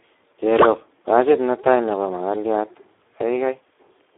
Cherob, pajit netai nebo makaliat kaikai